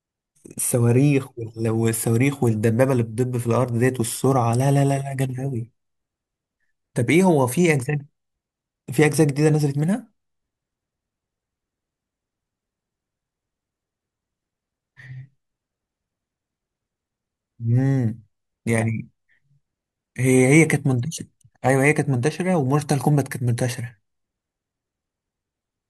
الصواريخ وال- والصواريخ والدبابة اللي بتدب في الأرض ديت والسرعة لا لا لا لا جامد أوي طب إيه هو في أجزاء في أجزاء جديدة نزلت منها؟ امم يعني هي هي كانت منتشرة أيوه هي كانت منتشرة ومورتال كومبات كانت منتشرة